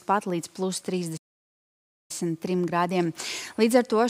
pat līdz plus 33 grādiem. Līdz ar to